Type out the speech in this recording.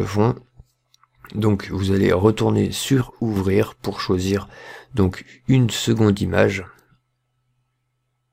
fond, donc vous allez retourner sur ouvrir pour choisir donc une seconde image